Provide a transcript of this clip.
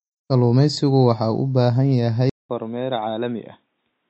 Kalluumaysigu waxa uu u baahan yahay kormeer caalami ah.